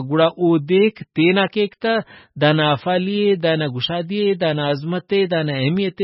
گڑا او دیک تینا کیک تہ دانا افالی ئے دانا گشادگی اے دانا عظمت ئے دانا اہمیت